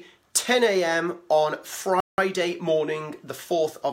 10 a.m. on Friday morning, the 4th of